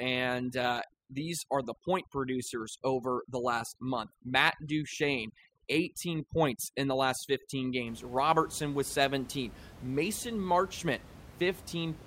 And uh, these are the point producers over the last month. Matt Duchene 18 points in the last 15 games. Robertson with 17. Mason Marchment, 15